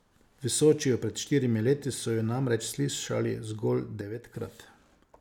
V Sočiju pred štirimi leti so jo namreč slišali zgolj devetkrat.